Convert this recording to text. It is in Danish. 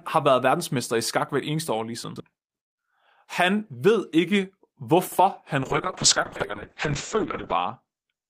har været verdensmester i skak hvert eneste år lige siden. Han ved ikke, hvorfor han rykker på skakprikkerne. Han føler det bare.